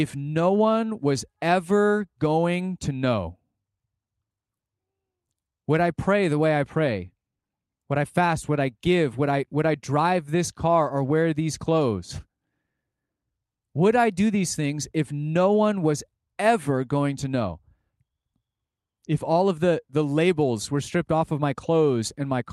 if no one was ever going to know? Would I pray the way I pray? Would I fast? Would I give? Would I would I drive this car or wear these clothes? Would I do these things if no one was ever going to know? If all of the, the labels were stripped off of my clothes and my